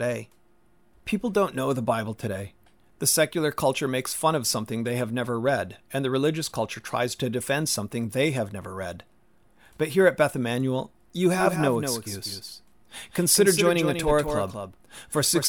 today. People don't know the Bible today. The secular culture makes fun of something they have never read, and the religious culture tries to defend something they have never read. But here at Beth Immanuel, you have no excuse. Consider joining a Torah club. For